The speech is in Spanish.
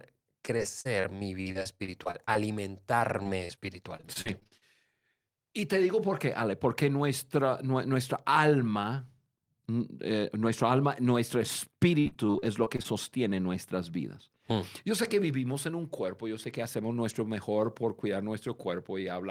crecer mi vida espiritual, alimentarme espiritualmente. Sí. Y te digo por qué, Ale, porque nuestra, nuestra alma, eh, nuestro alma, nuestro espíritu es lo que sostiene nuestras vidas. Hmm. Yo sé que vivimos en un cuerpo, yo sé que hacemos nuestro mejor por cuidar nuestro cuerpo y